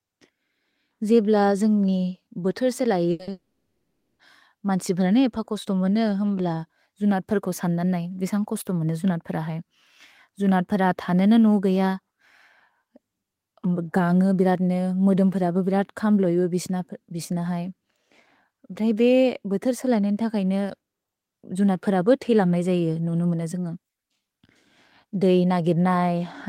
ज्éब्ल जन्ग्नि बतर्सेल य्é मन्छिबने एप कोस्तोमने हम्ब्ल जुनत्पर को सन्दन् नै, बेसन्ग् कोस्तोमने जुनत्पर है। जुनत्पर थने न नोउ गय, गन्ग बिरत्ने, मोदम्पर ब बिरत् कम्ब्लो य्ó बेसिन है। भ्रैदे बतर्सेल नेन् तकैने, जुनत्पर ब थेइलम् नै जै य्é नोउ नोउ मन जन्ग। द्éइ नगिर् नै,